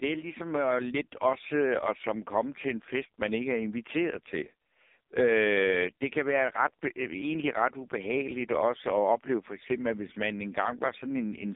Det er ligesom at øh, lidt også øh, at som komme til en fest, man ikke er inviteret til. Øh, det kan være ret, øh, egentlig ret ubehageligt også at opleve for eksempel, at hvis man engang var sådan en, en